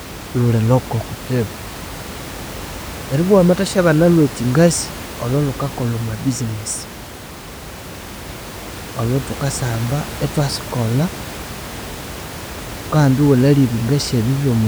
lhuli local kutsibu. Neribwa wamathasyabana olhwekyingasi, olho lhukakolha omwa business. Olho thukasihamba ithwasikolha, ghukahamba iwalhalya ebingasi ebyu